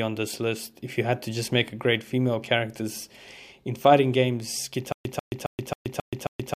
on this list. If you had to just make a great female characters in fighting games, Kitana